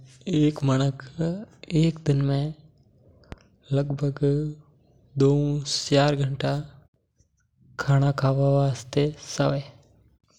एक दिन में मानक दो हु चार घंटा खाणो खावा में लेवे